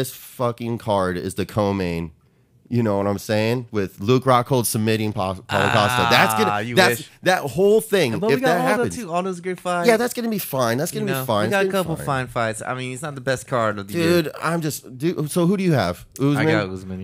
fucking card is the co-main you know what I'm saying? With Luke Rockhold submitting Paul, Paulo ah, Costa, that's gonna ah, that's wish. that whole thing. But if we got that all happens, too, all those great fights. Yeah, that's gonna be fine. That's gonna you know, be fine. We got it's a couple fine. fine. fights. I mean, it's not the best card of the dude, year. Dude, I'm just dude. So who do you have? Usman? I got Usman.